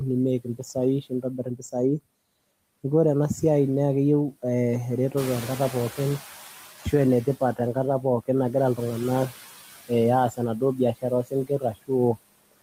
make impisai ashu intobir impisai, niaku wore enasiai naa keyeu eretoto enkata pookin ashua enetipat enkata pookin nagira iltunganak eeh aas enaduo biashara osingir ashu